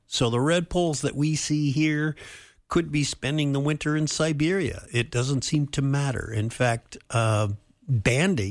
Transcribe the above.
So the redpolls that we see here could be spending the winter in Siberia. It doesn't seem to matter. In fact, uh, banding